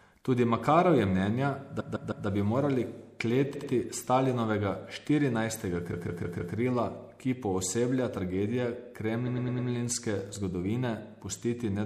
Tudi Makarov je mnenja, da bi morali kleti Stalinovega Štirinajstega krila, ki pooseblja tragedije kremlinske zgodovine, pustiti